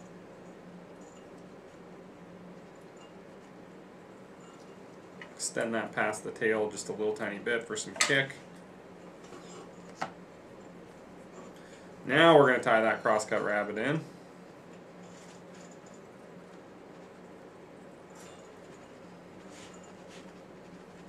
Extend that past the tail just a little tiny bit for some kick. Now we're going to tie that crosscut rabbit in.